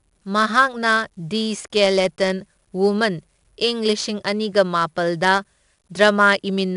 ꯃꯍꯥꯛꯅ the skeleton woman ꯢꯪ ꯂꯤꯁꯤꯡ ꯑꯅꯤꯒ ꯃꯥꯄꯜꯗ ꯗ꯭ꯔꯃꯥ